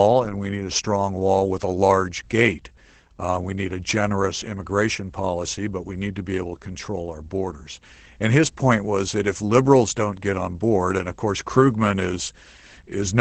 wall, and we need a strong wall with a large gate. Uh, we need a generous immigration policy, but we need to be able to control our borders. And his point was that if liberals don't get on board, and of course Krugman is is